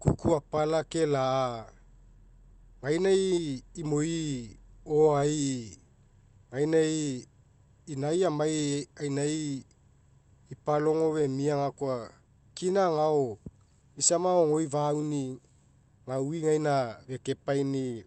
kuku apala kela'a gainai imoi ooaei gainai inai amai ainai ipalogo fenua gakoa kina agao isa magogoi fauni'i gau gaina fekepaini'i